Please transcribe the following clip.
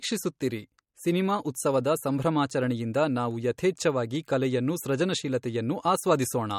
ವೀಕ್ಷಿಸುತ್ತಿರಿ, cinema ಉತ್ಸವದ ಸಂಭ್ರಮಾಚರಣೆಯಿಂದ ನಾವು ಯಥೇಚ್ಛವಾಗಿ ಕಲೆಯನ್ನು ಸೃಜನಶೀಲತೆಯನ್ನು ಆಸ್ವಾದಿಸೋಣ.